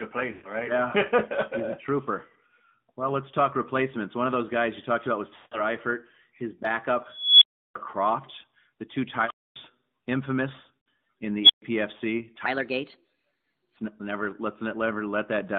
to play, right? Yeah. He's a trooper. Well, let's talk replacements. One of those guys you talked about was Eifert. His backup, Kroft. The two Tylers, infamous in the APFC, Tyler Gate. Let's never let's never let that